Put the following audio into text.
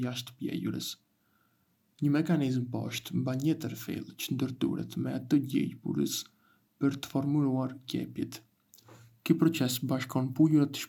jashtë pëlhurës. Një mekanizëm poshtë mban njetër fill, që ndërthuret me atë të gjilpërës për të formuar qepjet. Ky proces bashkon pëlhurat